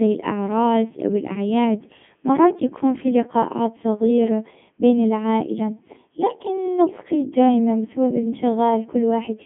كل واحد